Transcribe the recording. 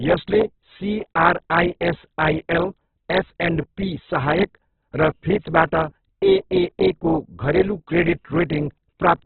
यसले CRISIL, S and P सहायक र फिचबाट एएएको घरेलु क्रेडिट रेटिङ प्राप्त